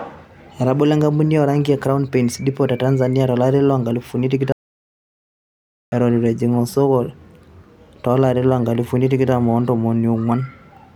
Etabolo enkampuni o ranki e crown paints dipot te Tanzania to lari loo nkalifuni tikitam eton eitu ejing o soko to lari lo nkalifuni tikitam oo tomon oonguan.